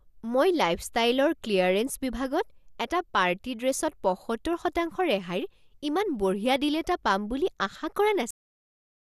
মই লাইফষ্টাইলৰ ক্লিয়াৰেন্স বিভাগত এটা পাৰ্টি ড্ৰেচত পঁসত্তৰশতাংশ ৰেহাইৰ ইমান বঢ়িয়া ডীল এটা পাম বুলি আশা কৰা